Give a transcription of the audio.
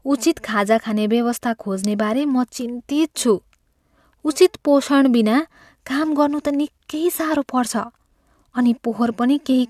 उचित खाजा खाने व्यवस्था खोज्नेबारे म चिन्तित छु। उचित पोषणबिना काम गर्नु त निकै साह्रो पर्छ, अनि पोहोर पनि केही